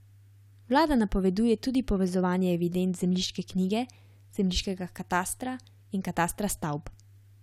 Vlada napoveduje tudi povezovanje evidenc zemljiške knjige, zemljiškega katastra in katastra stavb.